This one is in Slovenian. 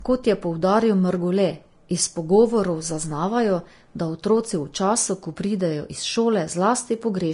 Kot je poudaril Mrgole, iz pogovorov zaznavajo, da otroci v času, ko pridejo iz šole, zlasti